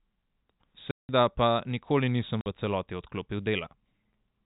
Seveda pa nikoli nisem v celoti odklopil dela.